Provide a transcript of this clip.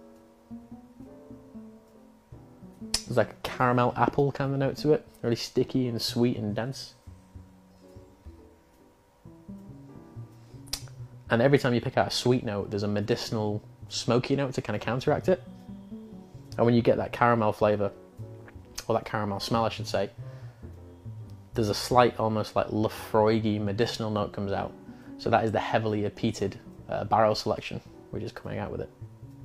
There's like a caramel apple kind of note to it. Really sticky and sweet and dense. And every time you pick out a sweet note, there's a medicinal smoky note to kind of counteract it. And when you get that caramel flavour, or that caramel smell I should say, there's a slight almost like Laphroaigy medicinal note comes out. So that is the heavily peated uh, barrel selection, which is coming out with it.